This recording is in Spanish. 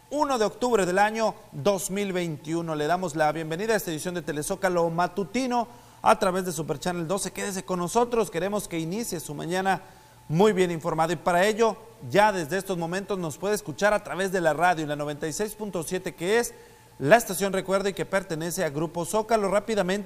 1 de octubre del año 2021. Le damos la bienvenida a esta edición de Telezócalo Matutino a través de Super Channel 12. Quédese con nosotros, queremos que inicie su mañana muy bien informado y para ello ya desde estos momentos nos puede escuchar a través de la radio, en la 96.7 que es la estación recuerda y que pertenece a Grupo Zócalo. Rápidamente